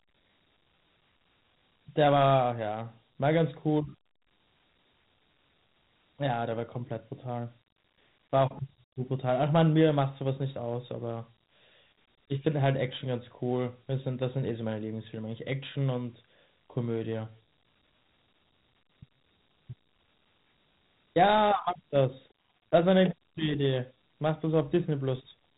Der war, ja, war ganz cool. Ja, der war komplett brutal. War auch zu brutal. Ach man, mir macht sowas nicht aus, aber ich finde halt Action ganz cool. Das sind, das sind eh so meine Lieblingsfilme, eigentlich Action und Komödie. Ja, mach das. Das ist eine gute Idee. Mach das auf Disney Plus.